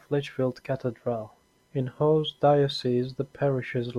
Lichfield Cathedral, in whose diocese the parishes